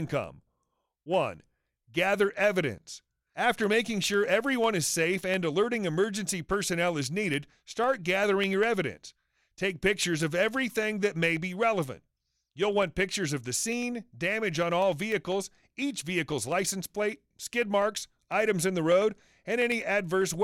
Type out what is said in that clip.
income. 1. Gather evidence. After making sure everyone is safe and alerting emergency personnel is needed, start gathering your evidence. Take pictures of everything that may be relevant. You'll want pictures of the scene, damage on all vehicles, each vehicle's license plate, skid marks, items in the road, and any adverse